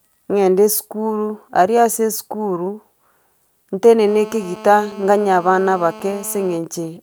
ng'ende esukuru, aria ase esukuru ntenene ekegita nganye abana abake ase eng'enche,